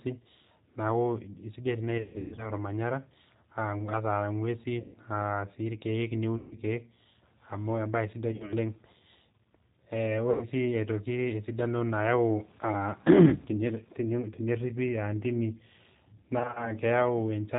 neaku aisidai naai teneiritai olmanyara ata a ng'wesi ata a sii ilkiek neuni ilkiek amu embae sidai oleng' sii aitoki esidano nayau teneripi a ndimi naa keyau enchan